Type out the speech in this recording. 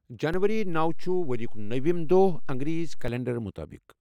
جَنؤری نوَ چھُ ؤریُک نوَمِ دۄہ اَنگریزی کیلنڈَر مُطٲبِق،